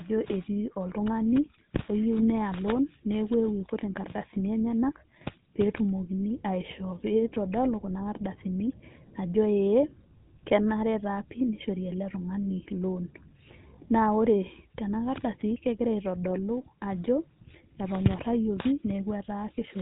ajo etii oltungani iyieu neya loon, neeku eewuo aiput enkardasini enyanak pee etumokini aishoo metaa kitodolu kuna ardasini kenare taa pii nishori ele tungani loon. Naa ore tena kardasi kigira aitodolu ajo enyorayioki neeku etaa kishori